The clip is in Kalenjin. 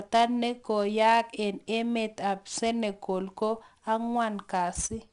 ne koyaak eng' emet ab Senegal ko ang'wan kasi